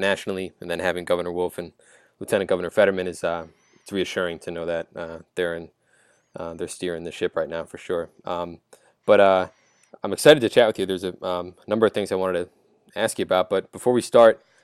nationally, and then having Governor Wolf and Lieutenant Governor Fetterman is uh, it's reassuring to know that uh, they're in uh, they're steering the ship right now for sure. Um, but uh, I'm excited to chat with you. There's a um, number of things I wanted to ask you about, but before we start,